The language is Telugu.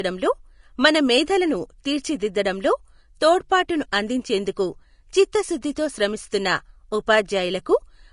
మన మేధలను తీర్చిదిద్దడంలో తోడ్పాటును అందించేందుకు చిత్తశుద్ధితో శ్రమిస్తున్న ఉపాధ్యాయులకు